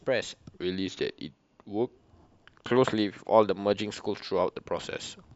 press release that IT worked closely with all the merging schools throughout the process